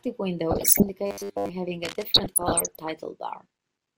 active window is indicated by having a different coloured title bar.